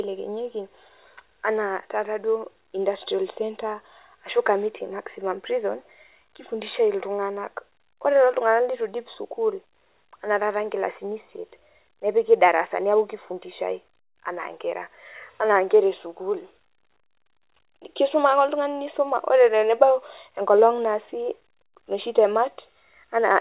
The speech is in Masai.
neibelekenyieki enaa taata duo industrial centre ashu Kamiti Maximum Prison kifundishiai illtung'anak ore toltung'anak litu iidip sukuul enaa taata inkilasini isiet nepiki darasa neeku kifundishai enaa nkerra esukuul kisuma ke oltung'ani nisuma ore pee ebau enkolong' naasi inoshi temat